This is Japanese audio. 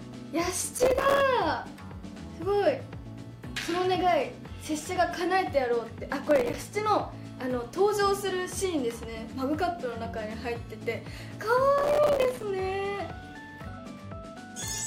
ヤシチだすごいその願い拙者が叶えてやろうってあこれヤシチのあの登場するシーンですねマグカップの中に入ってて可愛いですね